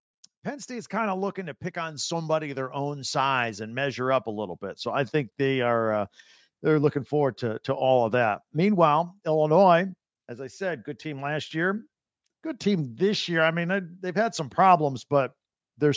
Penn State's kind of looking to pick on somebody their own size and measure up a little bit. So I think they are uh, they're looking forward to to all of that. Meanwhile, Illinois, as I said, good team last year, good team this year. I mean, they've had some problems, but their